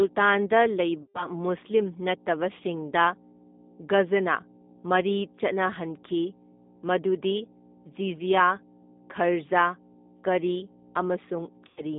ꯁꯨꯜꯇꯥꯟꯗ ꯂꯩꯕ ꯃꯨꯁꯂꯤꯝ ꯅꯠꯇꯕꯁꯤꯡꯗ ꯘꯖꯅꯥ ꯃꯔꯤ ꯆꯠꯅꯍꯟꯈꯤ, ꯃꯗꯨꯗꯤ ꯖꯤꯖꯌ, ꯈꯔꯖ, ꯀꯔꯤ, ꯑꯃꯁꯨꯡ ꯆꯔꯤꯅꯤ꯫